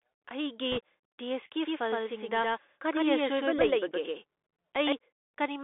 ꯑꯩꯒꯤ ꯇꯦꯁꯠꯀꯤ ꯐꯜꯁꯤꯡꯗ ꯀꯔꯤ ꯑꯁꯣꯏꯕ ꯂꯩꯕꯒꯦ? ꯑꯩ ꯀꯔꯤꯃꯠꯇ